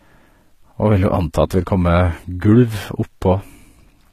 Og vil jo anta at det vil komme gulv oppå